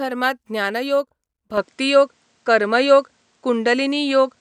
धर्मांत ज्ञानयोग, भक्तियोग, कर्मयोग, कुंडलिनीयोग,